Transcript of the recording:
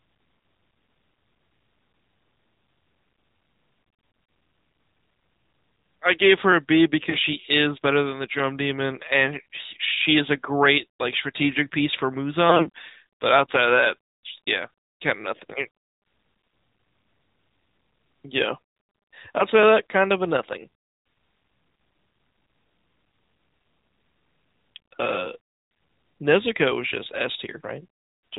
I gave her a B because she is better than the Drum Demon, and she is a great like strategic piece for Muzan. But outside of that, yeah, kind of nothing. Yeah. Outside of that, kind of a nothing. Uh, Nezuko was just S tier, right?